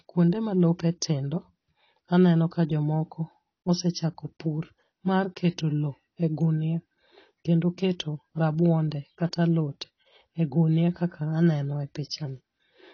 kuonde ma lope tindo aneno ka jomoko osechako pur mar keto low e gunia kendo keto rabuonde kata alote e gunia kaka aneno e pichani.